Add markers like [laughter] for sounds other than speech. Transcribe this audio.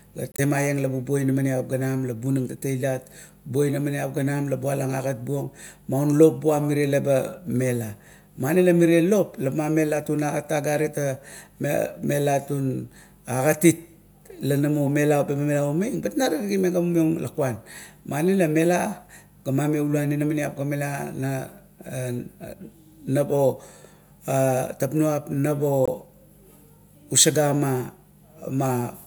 Temaieng meba inamaniap ganam la bunang tatailit bubuo inamaniap ganam la bualang agat buong maun buam mire la mela. Muana la mire lop la mamelat un agat, melat agatit la namo melat umeang, bet ina terigimeng me lakuan mani la mela ga mameluan inamaniap ga mela na [hesitation] napo a tapnup nap usagama, ma